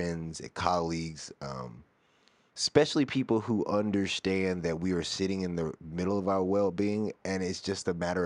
friends and colleagues. Um, especially people who understand that we are sitting in the middle of our well-being and it's just a matter